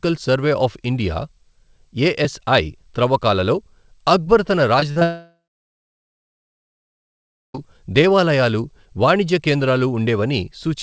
survey of India, ASI త్రవ్వకాలలో అక్బర్ తన రాజధాని దేవాలయాలు, వాణిజ్య కేంద్రాలు ఉండేవని